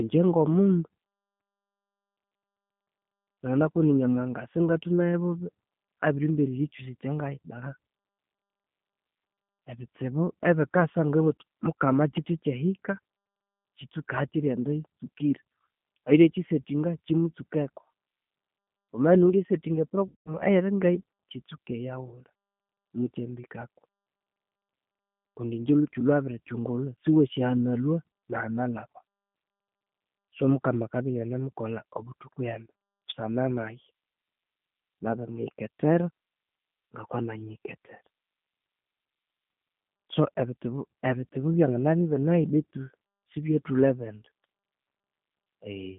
ingye ngomundu nangana kubwira indi nyamuhanga singawithe nayo bubi abirimbererya kyosi ekyangayidagha. Ebitsibu ebikasa ngabuthi mukama kyithikyahika kyitsuka ahakyirendi tsukira, oyulyakisethinga kyimutsukeko. Wumabya iniwe wulya setting a program eyiringeyo kitsuke eyawuli imukyambikako kundi ingye olhukyu lhwabirikyingulwa siwasi ahanalhwa nahanalhaba. So mukama akabya inanemukolha obuthuku hembe busana nayi nabirimuyikethera ngokwananyiyikethere. So ebitsibu ebitsibu byanganabya ibinenyo bethu sibyothulha bindi